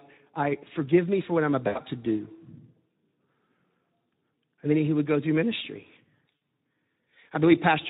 I forgive me for what I'm about to do. And then he would go do ministry. I believe Pastor